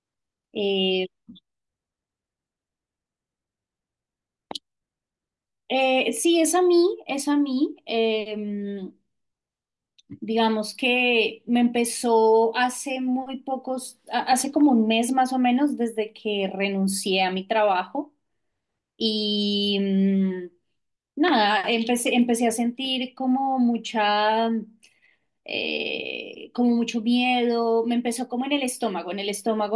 Eh, eh, sí, es a mí, es a mí. Eh, digamos que me empezó hace muy pocos, a- hace como un mes más o menos desde que renuncié a mi trabajo y mm, nada, empecé, empecé a sentir como mucha... eh, como mucho miedo, me empezó como en el estómago, en el estómago